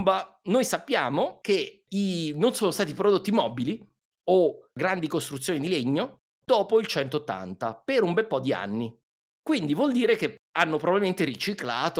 bomba, noi sappiamo che i, non sono stati prodotti mobili o grandi costruzioni di legno dopo il 180 per un bel po' di anni. Quindi vuol dire che hanno probabilmente riciclato